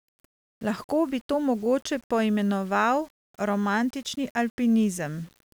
Lahko bi to mogoče poimenoval romantični alpinizem.